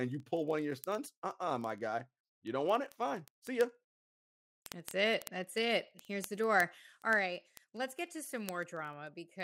And you pull one of your stunts. Uh uh-uh, uh my guy. You don't want it? Fine. See ya. That's it. That's it. Here's the door. All right. Let's get to some more drama because